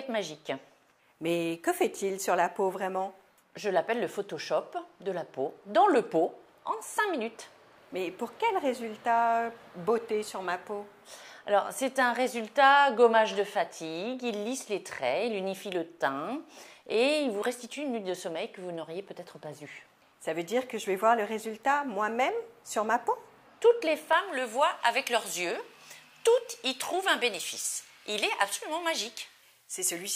magique. Mais que fait-il sur la peau vraiment Je l'appelle le Photoshop de la peau, dans le pot, en 5 minutes. Mais pour quel résultat euh, beauté sur ma peau Alors, c'est un résultat gommage de fatigue. Il lisse les traits, il unifie le teint et il vous restitue une nuit de sommeil que vous n'auriez peut-être pas eue. Ça veut dire que je vais voir le résultat moi-même sur ma peau Toutes les femmes le voient avec leurs yeux. Toutes y trouvent un bénéfice. Il est absolument magique. C'est celui-ci